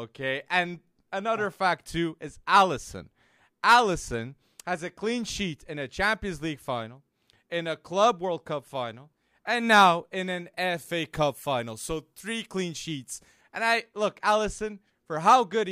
Okay, and another oh. fact too is Alisson. Alisson has a clean sheet in a Champions League final, in a Club World Cup final, and now in an FA Cup final. So three clean sheets. And I look, Alisson, for how good